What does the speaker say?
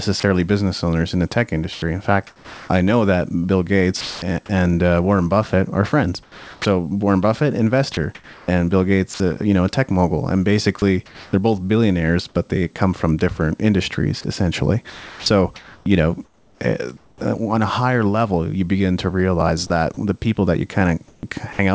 necessarily business owners in the tech industry. In fact, I know that Bill Gates and, and uh, Warren Buffett are friends. So Warren Buffett, investor, and Bill Gates, uh, you know, a tech mogul, and basically they're both billionaires, but they come from different industries essentially. So you know. Uh, uh, on a higher level, you begin to realize that the people that you kind of hang out